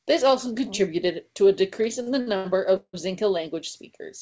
This also contributed to a decrease in the number of Xinca-language speakers.